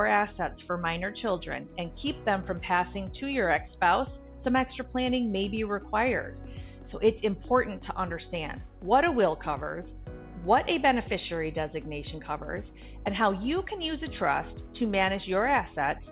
assets for minor children and keep them from passing to your ex spouse, some extra planning may be required. So it's important to understand what a will covers, what a beneficiary designation covers, and how you can use a trust to manage your assets